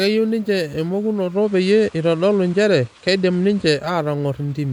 keyieu ninje emokunoto peyie itodolu njere keidim ninje atong'or intiimi